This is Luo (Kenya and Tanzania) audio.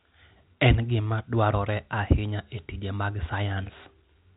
En gima dwarore ahinya e tije mag sayans.